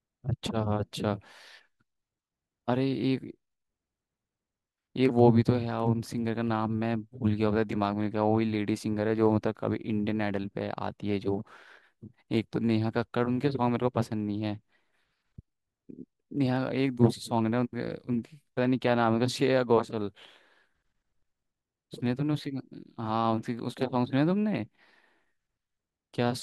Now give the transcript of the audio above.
अच्छा अच्छा अरे एक एक वो भी तो है यार, उन सिंगर का नाम मैं भूल गया पता दिमाग में क्या वही लेडी सिंगर है जो मतलब कभी इंडियन आइडल पे आती है जो एक तो नेहा कक्कड़ उनके सॉन्ग मेरे को पसंद नहीं है नेहा का एक दूसरी सॉन्ग है ना उनके उनकी पता नहीं क्या नाम है उनका, श्रेया घोषाल सुने तुमने उसकी हाँ उनकी उसके सॉन्ग सुने तुमने क्या